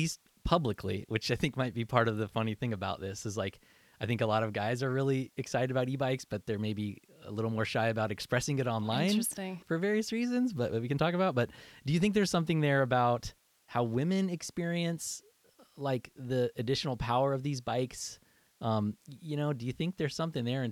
least publicly, which I think might be part of the funny thing about this is like I think a lot of guys are really excited about e-bikes, but they're maybe a little more shy about expressing it online Interesting. for various reasons, but we can talk about. But do you think there's something there about how women experience uh, like the additional power of these bikes um you know do you think there's something there in